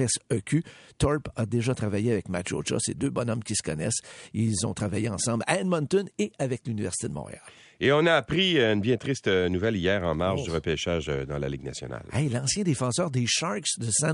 RSEQ. Torp a déjà travaillé avec Macho Cha. C'est deux bonhommes qui se connaissent. Ils ont travaillé ensemble à Edmonton et avec l'Université de Montréal. Et on a appris euh, une bien triste euh, nouvelle hier en marge du repêchage euh, dans la Ligue nationale. l'ancien défenseur des Sharks de San